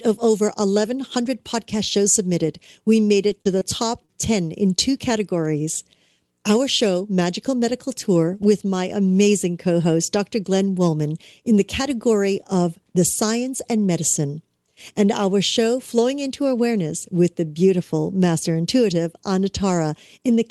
of over 1,100 podcast shows submitted, we made it to the top 10 in two categories. Our show, Magical Medical Tour, with my amazing co host, Dr. Glenn Wollman, in the category of The Science and Medicine and our show Flowing into Awareness with the beautiful Master Intuitive Anatara in the